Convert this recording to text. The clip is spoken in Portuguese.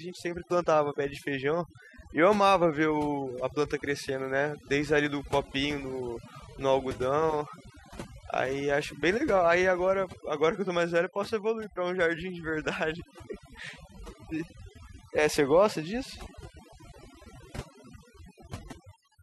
gente sempre plantava pé de feijão. E eu amava ver o, a planta crescendo, né? Desde ali do copinho no, no algodão. Aí acho bem legal. Aí agora, agora que eu tô mais velho, eu posso evoluir pra um jardim de verdade. É, você gosta disso?